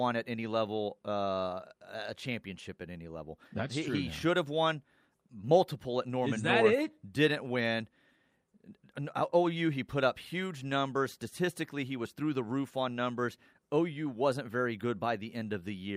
won at any level uh, a championship at any level. That's he, true. He should have won multiple at Norman Is that North. It? Didn't win. Uh, OU he put up huge numbers. Statistically, he was through the roof on numbers. OU wasn't very good by the end of the year.